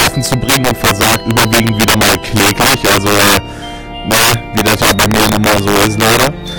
Laufen zu bringen und versagt überwiegend wieder mal kläglich. Also, äh, ne, wie das ja bei mir nun mal so ist, leider.